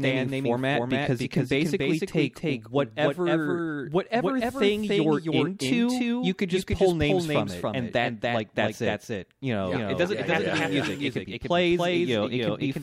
stand naming format because you can basically take whatever whatever thing you're into, you could just pull names from it, and that like that's it. You know, yeah. it doesn't yeah, have yeah, to be music. It could be plays. It, you know, it can